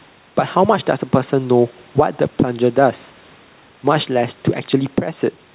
but how much does a person know what the plunger does much less to actually press it